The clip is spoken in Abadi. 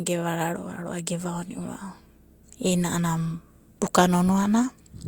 gevararoa gevaono'u ro'ava i'ina a'ana buka nonoana